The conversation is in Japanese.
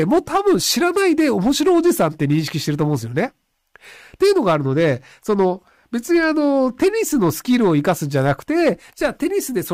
もう多分知らないで面白おじさんって認識してると思うんですよね。っていうのがあるので、その、別にあの、テニスのスキルを活かすんじゃなくて、じゃあテニスでそ